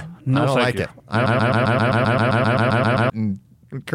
No, I don't like it. I don't and Curry